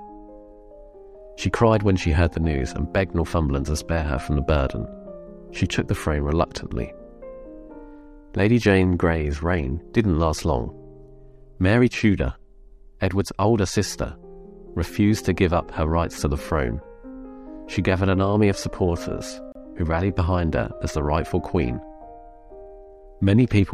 She cried when she heard the news and begged Northumberland to spare her from the burden. She took the throne reluctantly Lady Jane Grey's reign didn't last long. Mary Tudor, Edward's older sister, refused to give up her rights to the throne. She gathered an army of supporters who rallied behind her as the rightful queen. Many people